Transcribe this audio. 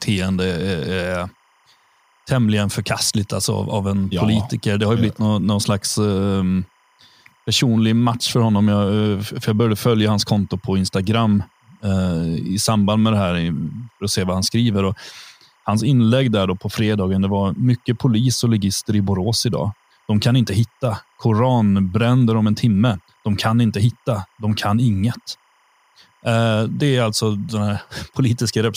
beteende är, är tämligen förkastligt alltså, av, av en ja. politiker. Det har ju eh. blivit någon, någon slags eh, personlig match för honom. Jag, för jag började följa hans konto på Instagram eh, i samband med det här för att se vad han skriver. Och hans inlägg där då på fredagen, det var mycket polis och legister i Borås idag. De kan inte hitta. Koranbränder om en timme. De kan inte hitta. De kan inget. Eh, det är alltså den här politiska